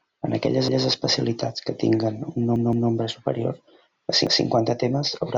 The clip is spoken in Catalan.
En aquelles especialitats que tinguen un nombre superior a cinquanta temes, haurà